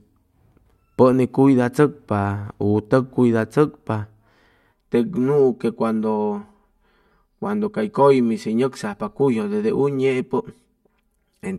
pʉn hʉy cuidachʉcpa u tʉk cuidachʉcpa teg nuu que cuando cuando cay cʉyumi hʉy nʉcsajpa cuyjʉ desde uñepʉ